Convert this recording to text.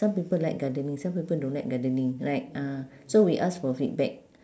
some people like gardening some people don't like gardening right ah so we ask for feedback